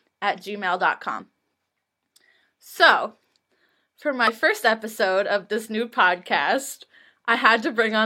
at gmail.com. So, for my first episode of this new podcast, I had to bring on